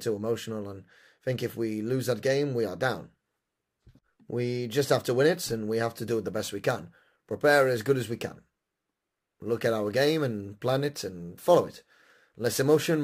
too emotional and think if we lose that game, we are down. We just have to win it, and we have to do it the best we can prepare as good as we can. Look at our game and plan it and follow it. Less emotion,